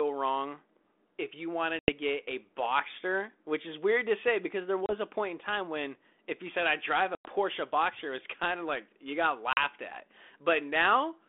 go wrong if you wanted get a Boxster, which is weird to say because there was a point in time when if you said I drive a Porsche Boxster, it was kind of like you got laughed at. But now